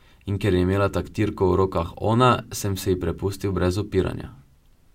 In ker je imela taktirko v rokah ona, sem se ji prepustil brez upiranja.